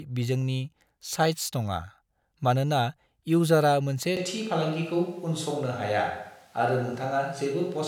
बिजोंनि साइट्स नङा, मानोना इउजारा मोनसे थि फालांगिखौ उनसंनो हाया आरो नोंथाङा जेबो प'स्ट